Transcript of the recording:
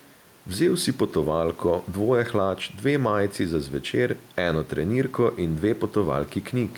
Vzel si potovalko, dvoje hlač, dve majici za zvečer, eno trenirko in dve potovalki knjig.